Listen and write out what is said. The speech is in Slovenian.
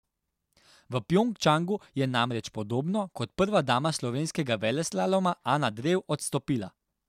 V Pjongčangu je namreč, podobno kot prva dama slovenskega veleslaloma Ana Drev, odstopila.